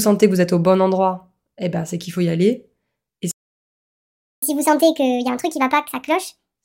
sentez que vous êtes au bon endroit, eh ben c'est qu'il faut y aller. Et si vous sentez qu'il y a un truc qui va pas, que ça cloche,